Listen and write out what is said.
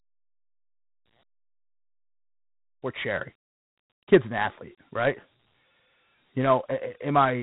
within the defensive call, we're cherry. Kid's an athlete, right? You know, am I